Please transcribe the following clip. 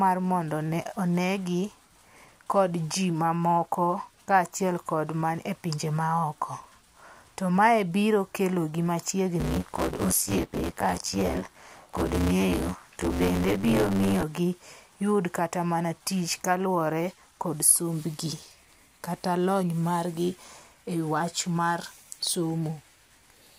mar mondo one gi kod ji mamoko ka achiel kod man e pinje ma oko. To mae biro kelo gi mchiegdni kod osiepe kachiel kod ng'eyo. To bende biro miyogi yud kata mana tich kaluwore kod sombgi kata lony margi e wach mar somo.